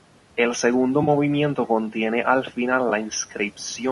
El segundo movimiento contiene al final la inscripción